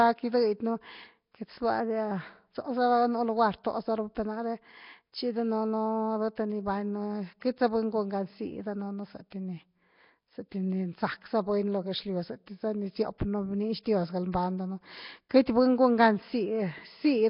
pa gigëdnu, queity slua dia, zóh za va gulá nú lugar rtoza rava per náre, chi danuunu dëthe ni gibañnu queity za buny gun gan gizí danuunu saty ni, saty ni sack sa buny lo gëxlyw, sety sani siopnu, bnix dios galbany danun, queity buny gun gan zy, zy